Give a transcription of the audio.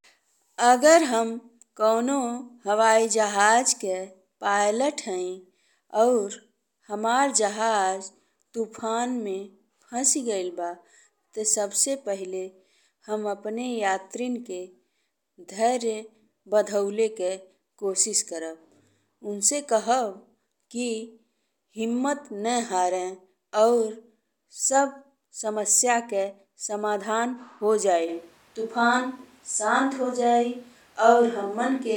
अगर हम कउनो हवाई जहाज के पायलट हईं और हमार जहाज तूफान में फँसी गइल बा सबसे पहिले हम अपने यात्रिन के धैर्य बँधौले के कोशिश करब। उनसे कहब कि हिम्मत ने हारे और सब समस्या के समाधान हो जाई। तूफान शान्त हो जाई और हम्मन के